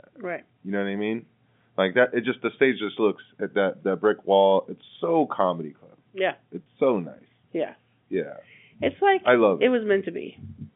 Right. You know what I mean? Like that. It just the stage just looks at that that brick wall. It's so comedy club. Yeah. It's so nice. Yeah. Yeah. It's like I love it. it was meant to be.